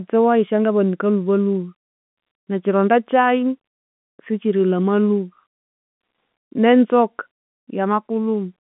wayu syangabanika lhubalhuba nekyironda kyayu sikyirilhama lhuba. Nenzoka yamakulhuma